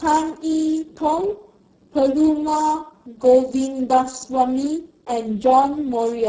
Tan E Tong Perumal Govindaswamy and John Morrice